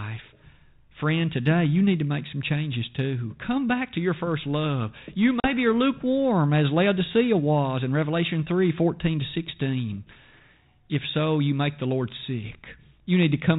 life. Friend, today you need to make some changes too. Come back to your first love. You maybe are lukewarm as Laodicea was in Revelation 3 14 to 16. If so, you make the Lord sick. You need to come